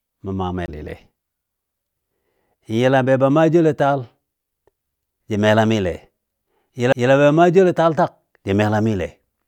mə maa melalile. N yəla be ban maa joulo taal, jə melamile, yəla ban maa joulo taal tak jə melamile.